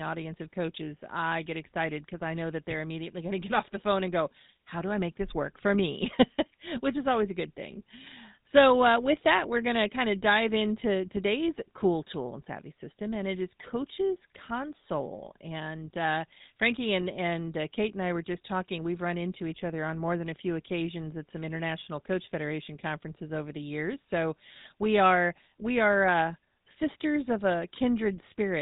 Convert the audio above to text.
audience of coaches, I get excited because I know that they're immediately going to get off the phone and go, How do I make this work for me? Which is always a good thing. So, uh, with that, we're going to kind of dive into today's cool tool and savvy system, and it is Coach's Console. And uh, Frankie and, and uh, Kate and I were just talking. We've run into each other on more than a few occasions at some International Coach Federation conferences over the years. So, we are we are uh, sisters of a kindred spirit,